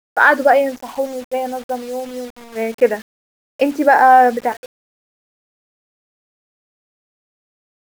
فقعدوا بقى ينصحوني إزاي أنظم يومي وكده انتي بقى بتعملي